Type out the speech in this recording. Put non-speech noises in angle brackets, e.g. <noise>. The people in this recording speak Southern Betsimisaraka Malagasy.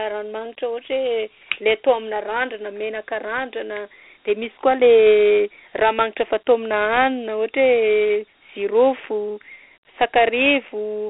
<hesitation> ranomagnitra ohatra hoe <noise> le atao aminà randrana: menaka randrana, de misy koa le raha magnitra fatao aminà hanina ohatra hoe: zirofo, sakarivo,